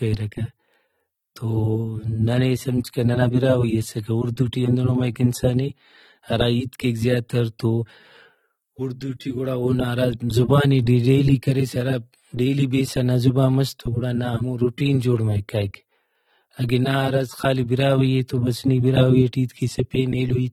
کریرکہ تو ننے سمجھکہ ننا براہوئی اسکہ اردو ٹی ہندنو مریک انسانے ہرا ہیت کیک زیاتر تو اُردو ٹی گڑا اونا ہرا زبانے ڈیلی کریس ہرا ڈیلی بیس آ نا زبان مس تو گڑانا ہمو رُٹین جوڑ مریک کائک اگہ نا ہراز خالی براہوئی اے تو بس نی براہوئی اٹ ہیت کیسہ پین ایلو